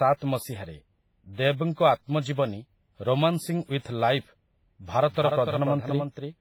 ମସିହାରେ, ଦେବ୍‌ଙ୍କ ଆତ୍ମଜୀବନୀ 'ରୋମାନ୍ସିଂ ୱିଥ୍ ଲାଇଫ୍' ଭାରତର ପ୍ରଧାନମନ୍ତ୍ରୀ